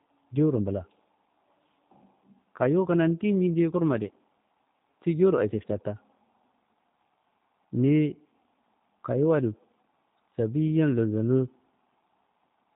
jowuro ngila. Kayowu kuna ndiyi ninceyei kurmadi ti jowuuro ašir cata, niyi kayowu adi safiyiyon losonun